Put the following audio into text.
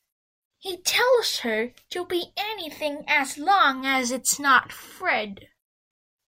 He tells her to be anything as long as it's not Fred.